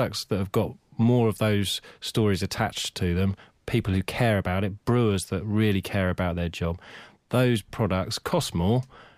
that have got more of those stories attached to them, people who care about it, brewers that really care about their job. Those products cost more